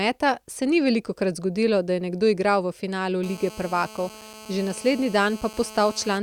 nogometa se ni velikokrat zgodilo, da je nekdo igral v finalu lige prvakov, že naslednji dan pa postal član